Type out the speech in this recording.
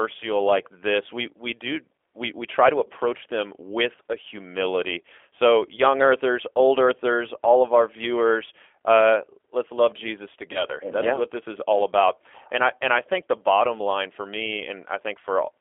like this we we do we, we try to approach them with a humility. So, young earthers, old earthers, all of our viewers, uh, let's love Jesus together. Amen. That's yeah. what this is all about. And I and I think the bottom line for me, and I think for all,